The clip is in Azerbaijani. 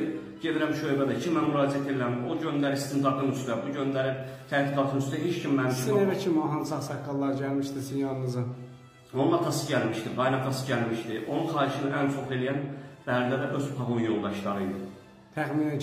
gedirəm şöbədə ki, mən müraciət edirəm, o göndər istintaqın üstə, bu göndərir təhqiqatın üstə, heç kim mənim kimi olmur. Sizin kimi hansı ağsaqqallar gəlmişdi sizin yanınıza? Onun atası gəlmişdi, qaynatası gəlmişdi. Onun xahişini ən çox eləyən Bərdədə öz pavon yoldaşları idi. Təxminən